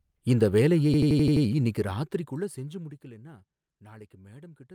இந்த வேலையை இன்னிக்கு ராத்திரிக்குள்ள செஞ்சு முடிக்கலன்னா, நாளைக்கு மேடம் கிட்ட